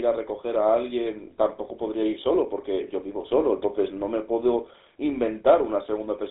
a recoger a alguien. Tampoco podría ir solo porque yo vivo solo. Entonces, no me puedo inventar una segunda